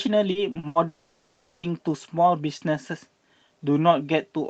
additionally modest linked to small business do not get